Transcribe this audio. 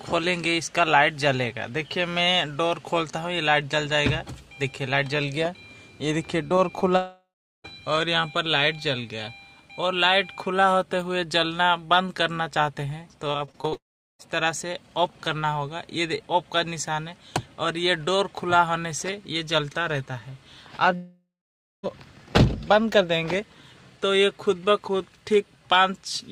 खोलेंगे इसका लाइट जलेगा देखिए मैं डोर खोलता हूँ ये लाइट जल जाएगा देखिए लाइट जल गया ये देखिए डोर खुला और यहाँ पर लाइट जल गया और लाइट खुला होते हुए जलना बंद करना चाहते हैं तो आपको इस तरह से ऑफ करना होगा ये ऑफ का निशान है और ये डोर खुला होने से ये जलता रहता है आप बंद कर देंगे तो ये खुद ब खुद ठीक पाँच